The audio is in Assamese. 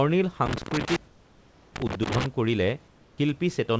বৰ্ণিল কৰিলে শিল্পী চেতনা